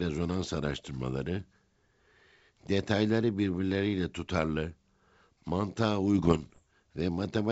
rezonans araştırmaları detayları birbirleriyle tutarlı, mantığa uygun ve